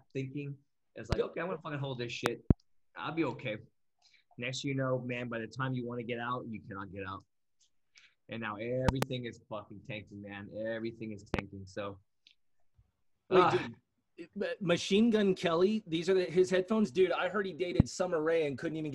thinking. It's like, yep. okay, I'm gonna fucking hold this shit. I'll be okay. Next, you know, man, by the time you want to get out, you cannot get out. And now everything is fucking tanking, man. Everything is tanking. So, Wait, uh, dude, Machine Gun Kelly, these are the, his headphones. Dude, I heard he dated Summer Rae and couldn't even